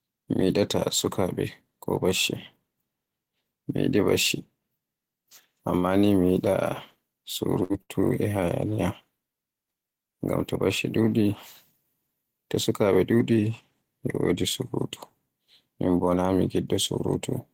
mi yiɗaata sukaaɓe ko batcci. Mi yiɗi batcci amma ni mi yiɗa surutu e hayaniya, ngam to batcci ɗuɗi, to sukaaɓe ɗuɗi e wodi surutu, min bo na mi njiɗɗo surutu,